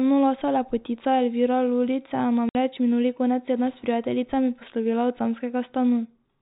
Temnolasa lepotica Elvira Lulić se je namreč minuli konec tedna s prijateljicami poslovila od samskega stanu.